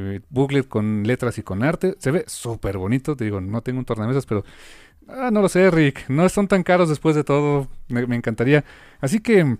booklet con letras y con arte. Se ve súper bonito, te digo, no tengo un tornamesas, pero... Ah, no lo sé, Rick. No son tan caros después de todo. Me, encantaría. Así que,